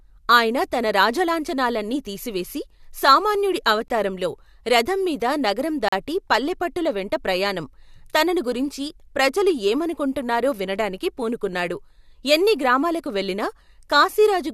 ఆయన తన రాజలాంఛనాలన్నీ తీసివేసి సామాన్యుడి అవతారంలో, రధంమీద నగరం దాటి పల్లెపట్టుల వెంట ప్రయాణం, తనను గురించి, ప్రజలు ఏమను కుంటున్నారో వినటానికి పూనుకున్నాడు ఎన్ని గ్రామాలకు వెళ్లినా, కాశీరాజు